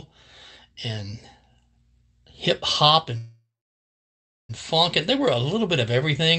and hip hop and funk, and they were a little bit of everything.